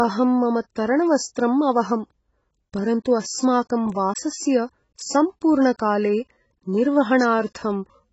अहं मम तरणवस्त्रं अवहम्, परन्तु अस्माकं वासस्य सम्पूर्णकाले निर्वहणार्थं